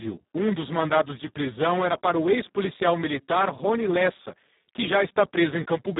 Um dos mandados de prisão era para o ex-policial militar Rony Lessa, que já está preso em Campo